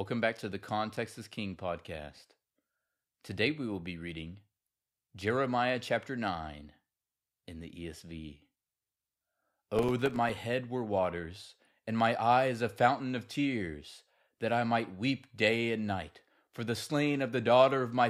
welcome back to the Context is King podcast. Today we will be reading Jeremiah chapter 9 in the ESV. Oh, that my head were waters, and my eyes a fountain of tears, that I might weep day and night for the slain of the daughter of my